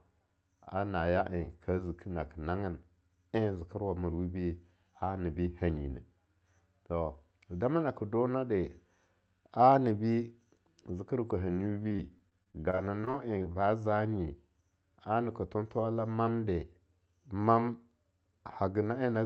a naya en ka zeki nake nanggin en zekerwa mer wibi anibi hanyi neh, to zanyi ana ka thon thowala mamde, mam, haga na en